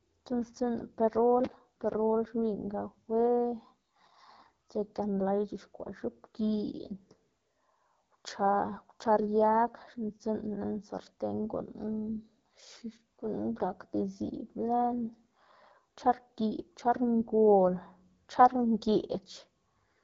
c̲h̲unnstsiꞌnná perol, pero xgwiꞌyná kafe, ic̲h̲ë gianlay c̲h̲ixkwaꞌn x̱oꞌbgiꞌn kwcha- kwchar yag c̲h̲unnstsiꞌnná lën sarten guꞌn guꞌn gakda iziꞌb lën, kwchar giꞌb, kwchar ngol, kwchar ngeꞌc̲h̲,